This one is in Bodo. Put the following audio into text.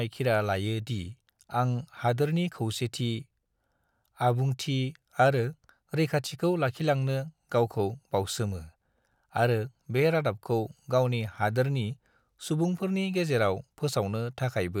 समायखिरा लायो दि आं हादोरनि खौसेथि, आबुंथि आरो रैखाथिखौ लाखिलांनो गावखौ बाउसोमो आरो बे रादाबखौ गावनि हादोरनि सुबुंफोरनि गेजेराव फोसावनो थाखायबो